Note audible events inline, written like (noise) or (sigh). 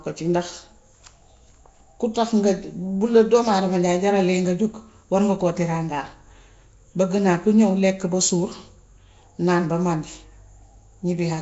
ko ci ndax ku tax nga (hesitation) bu la doomu aadama njaay jaralee nga jug war nga koo teraangaal. Bëgg naa ku ñëw lekk ba suur, naan ba màndi, ñibbihaat